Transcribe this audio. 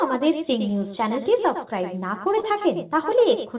আমাদের sting news চ্যানেলটি subscribe না করে থাকেন তাহলে এক্ষুনি